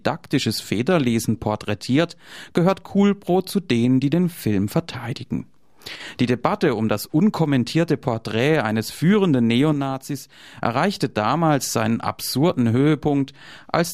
didaktisches Federlesen porträtiert, gehört Kuhlbrot zu denen, die den Film verteidigen. Die Debatte um das unkommentierte Porträt eines führenden Neonazis erreichte damals seinen absurden Höhepunkt, als